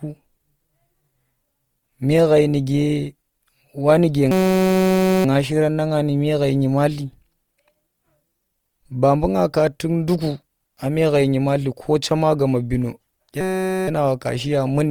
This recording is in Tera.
meghai nuge wa nu nga shiran nanga nu meghai nyimatli ba mbu nga ka tuk nduku a me ghai nu me nyemalti ko chema gama bino na nga waka shiya muni